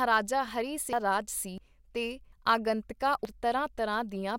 ਮਹਾਰਾਜਾ ਹਰੀ ਸਿੰਘ ਦਾ ਰਾਜ ਸੀ, ਤੇ ਆਗੰਤਕਾਂ ਤਰ੍ਹਾਂ-ਤਰ੍ਹਾਂ ਦੀਆਂ